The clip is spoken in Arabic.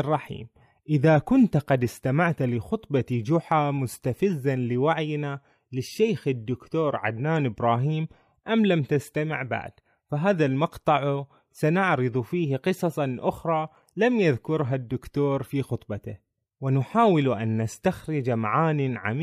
الرحيم إذا كنت قد استمعت لخطبة جحا مستفزا لوعينا للشيخ الدكتور عدنان إبراهيم أم لم تستمع بعد فهذا المقطع سنعرض فيه قصصا أخرى لم يذكرها الدكتور في خطبته ونحاول أن نستخرج معان